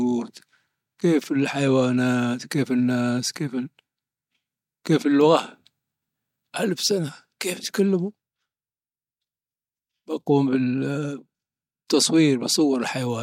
البيوت، كيف الحيوانات؟ كيف الناس؟ كيفالـ كيف اللغة؟ الف سنة كيف يتكلموا ؟باقوم بالتصوير بصوّر الحيوانات